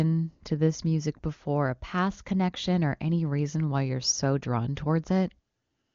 to this music before, a past connection or any reason why you're so drawn towards it?